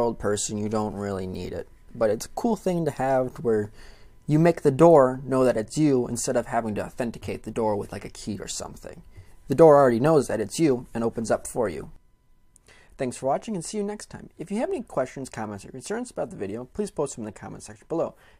old person, you don't really need it but it's a cool thing to have to where you make the door know that it's you instead of having to authenticate the door with like a key or something. The door already knows that it's you and opens up for you. Thanks for watching and see you next time. If you have any questions, comments, or concerns about the video, please post them in the comment section below,